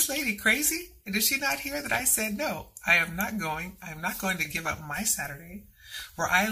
this lady crazy? And is she not hear that I said, no, I am not going. I'm not going to give up my Saturday where I